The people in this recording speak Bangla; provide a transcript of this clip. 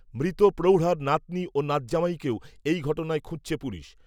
মৃত প্রৌঢার নাতনি ও নাতজামাইকেও এই ঘটনায় খুঁজছে পুলিশ